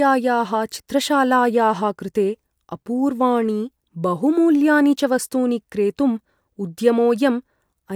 चित्रशालायाः कृते अपूर्वाणि बहुमूल्यानि च वस्तूनि क्रेतुम् उद्यमोऽयं